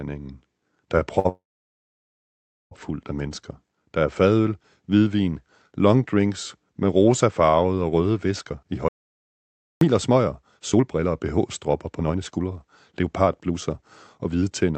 Der er propfuldt af mennesker. Der er fadøl, hvidvin, long drinks med rosa farvede og røde væsker i høje Smil og smøger, solbriller og BH-stropper på nøgne skuldre, leopardbluser og hvide tænder,